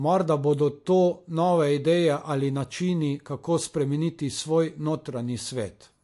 Morda bodo to nove ideje ali načini, kako spremeniti svoj notranji svet.